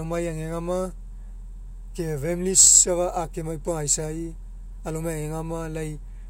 alomai agegama ke familis safa akemai puo agaisai alomai agegama lai